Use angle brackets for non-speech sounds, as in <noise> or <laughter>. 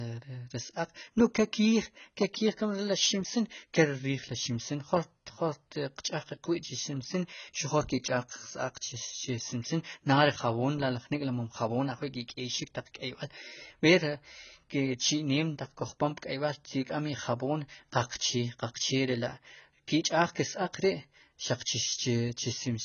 ri s-aaq nu'j kel kiij kun re li ximsin kel le riij ri ximsin jor, jor <hesitation> qe tiq ch'aaj qwi' ruk simsin xuq jor ke' ch'aaj qeq s-aaq chu simsin naad le jab'oom la'ri jnik'li mom jab'oon la' ajwi' ki' kéyxik taq k'eyb'al b'er ri chi'neem kuj pom pk'eyb'al ki k'am ijab'oom qaqche qaqcherela' ki'ch'aaj ke s. aaq ri' xaq chi simsin